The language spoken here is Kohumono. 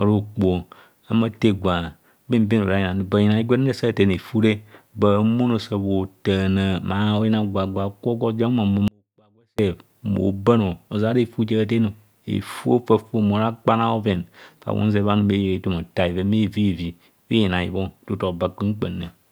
ora okpoho a humo athee gwa, asi inai re sa atteen efu re ba--ahumono sa bho thạạnạ, maa oyina gwa gwa gwo kubho gwe oja ohuma ahumo ohuma obaan o, ozena ara ɛfu ja atheen